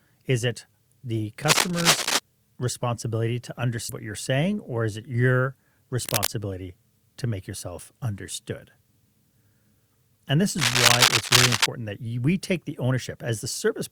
Is it the customer's responsibility to understand what you're saying, or is it your responsibility to make yourself understood? And this is why it's really important that we take the ownership. As the service